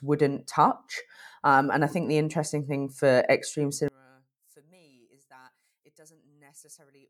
wouldn't touch um, and i think the interesting thing for extreme cinema for me is that it doesn't necessarily